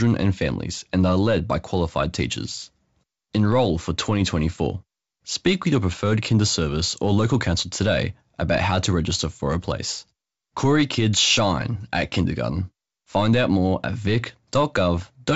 and families and are led by qualified teachers. Enroll for 2024. Speak with your preferred kinder service or local council today about how to register for a place. Koori kids shine at kindergarten. Find out more at vic.gov.au